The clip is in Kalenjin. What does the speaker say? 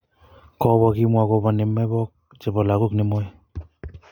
Kobo kimwa kobo ne mebok chebo lagok nemoi.